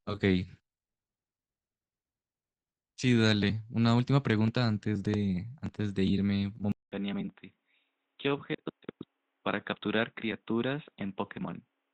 Ok. Sí, dale. Una última pregunta antes de, antes de irme momentáneamente. ¿Qué objeto se usa para capturar criaturas en Pokémon?